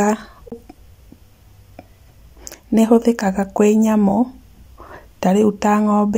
nĩ ĩhũthĩkaga kwĩ nyamũ, ta rĩu ta ng'ombe,